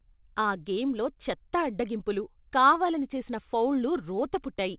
ఆ గేమ్లో చెత్త అడ్డగింపులు, కావాలని చేసిన ఫౌల్లు రోత పుట్టాయి.